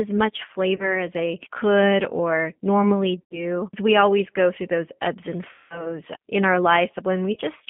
as much flavor as they could or normally do. We always go through those ebbs and flows in our life when we just